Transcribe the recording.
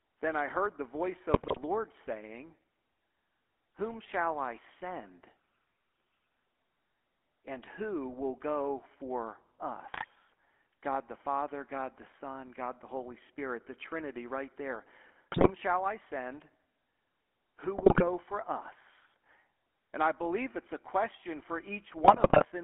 Then I heard the voice of the Lord saying, whom shall I send? And who will go for us? God the Father, God the Son, God the Holy Spirit, the Trinity right there. Whom shall I send? Who will go for us? And I believe it's a question for each one of us in